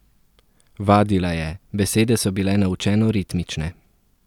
Vadila je, besede so bile naučeno ritmične.